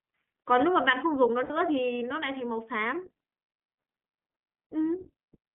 còn lúc mà bạn không dùng nó nữa thì nó lại thành màu xám ừ.